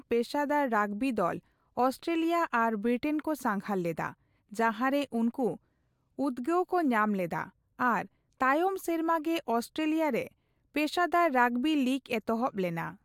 ᱯᱮᱥᱟᱫᱟᱨ rugby ᱫᱚᱞ Australia ᱟᱨ Britain ᱠᱚ ᱥᱟᱜᱷᱟᱨ ᱞᱮᱫᱟ, ᱡᱟᱦᱟᱸᱨᱮ ᱩᱱᱠᱩ ᱩᱫᱜᱟᱹᱣ ᱠᱚ ᱧᱟᱢ ᱞᱮᱫᱟ ᱟᱨ ᱛᱟᱭᱚᱢ ᱥᱮᱨᱢᱟ ᱜᱮ ᱚᱥᱴᱨᱮᱞᱤᱭᱟ ᱨᱮ ᱯᱮᱥᱟᱫᱟᱨ ᱨᱟᱜᱽᱵᱤ ᱞᱤᱜᱽ ᱮᱛᱚᱦᱚᱵ ᱞᱮᱱᱟ ᱾